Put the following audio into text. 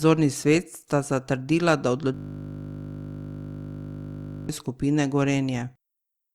nadzorni svet sta zatrdila, da odločitev skupine Gorenje.